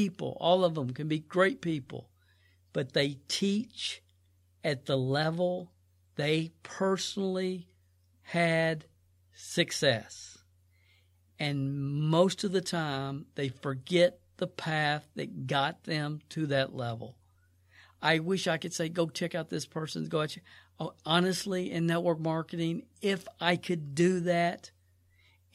people, all of them can be great people, but they teach at the level they personally had success. And most of the time, they forget the path that got them to that level. I wish I could say, go check out this person. go out. Oh, honestly, in network marketing, if I could do that,